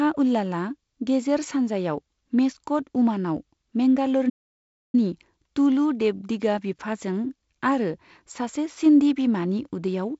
उल्लालआ गेजेर सानजायाव मेस्कट उमानाव मेंगालरनि तुलु देवडिगा बिफाजों आरो सासे सिन्धी बिमानि उदैयाव